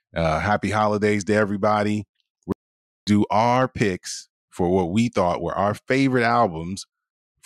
Uh, happy holidays to everybody. We're do our picks for what we thought were our favorite albums